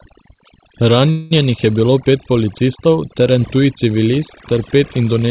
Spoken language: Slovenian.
Ranjenih je bilo pet policistov ter en tuji civilist ter pet